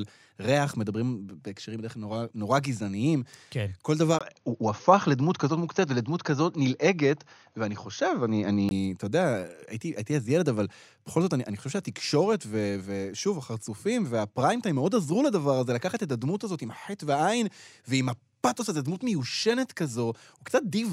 ריח, מדברים בהקשרים בדרך כלל נורא, נורא גזעניים. כן. כל דבר, הוא, הוא הפך לדמות כזאת מוקצת ולדמות כזאת נלעגת, ואני חושב, אני, אני אתה יודע, הייתי, הייתי אז ילד, אבל בכל זאת, אני, אני חושב שהתקשורת, ו, ושוב, החרצופים והפריים טיים מאוד עזרו לדבר הזה, לקחת את הדמות הזאת עם החטא והעין ועם הפתוס הזה, דמות מיושנת כזו, הוא קצת דיבה,